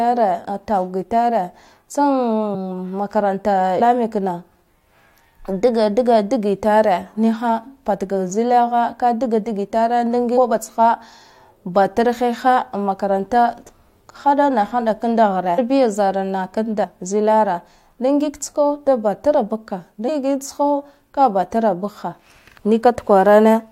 taghitare antangi tare makaranta islamic na, dge dge tare niha patga zilaha ka dgedge tare da ngiga koɓa tsha batar heha a makaranta haɗana haɗa kanda hare tarbiya zara na kanla zilara, da ngig tska da ba trabukka da ngigin tsha ka ba turabukha nika tukwarane